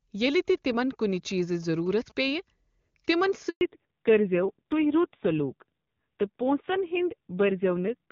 ییٚلہِ تہِ تمن کُنہِ چیٖزٕچ ضرورت پیٚیہِ تِمَن سۭتۍ کٔرۍ زیو تہۍ رت سلوٗک تہٕ پۄنٛسَن ہنٛد بٔرۍ زیو نہٕ